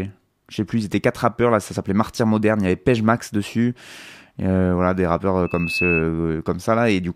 Je sais plus, ils étaient quatre rappeurs, là, ça s'appelait Martyr Moderne, il y avait Pêche Max dessus. voilà, des rappeurs comme, ce, comme ça, là. Et du